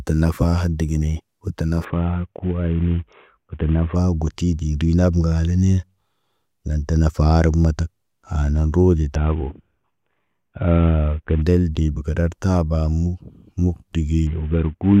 tə nafaa ha dəgne, wa ta nafaha kuwayni, wa tə nafahu got tiidi dəz lab ŋgalinee. Naan tə nafa harab matak, hanan roobe detabo. Haa kendel de bə kadar taaba mu, muk tigee wo garguyu